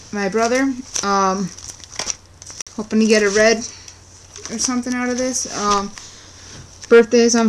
my brother. Um, hoping to get a red or something out of this. Um, birthday is on